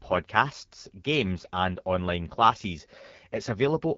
podcasts, games and online classes. It's available